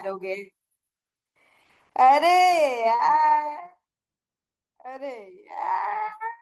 मारोगे अरे यार अरे यार